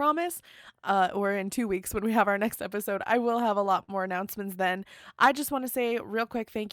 promise. Uh, or in two weeks when we have our next episode, I will have a lot more announcements then. I just want to say, real quick, thank